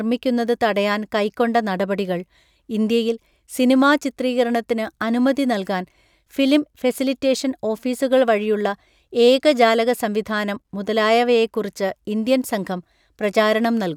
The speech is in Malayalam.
നിർമ്മിക്കുന്നത് തടയാന്‍ കൈക്കൊണ്ട നടപടികള്‍ ഇന്ത്യയില്‍ സിനിമാചിത്രീകരണത്തിന് അനുമതി നൽകാന്‍ ഫിലിം ഫെസിലിറ്റേഷന്‍ ഓഫീസുകള്‍ വഴിയുള്ള ഏകജാലക സംവിധാനം മുതലായവയെക്കുറിച്ച് ഇന്ത്യന്‍ സംഘം പ്രചാരണം നല്കും.